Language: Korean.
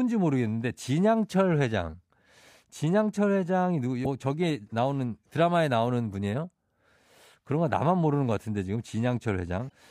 모르겠는데 진양철 회장. 진양철 회장이 누구 뭐 저기에 나오는 드라마에 나오는 분이에요? 그런 거 나만 모르는 것 같은데 지금 진양철 회장.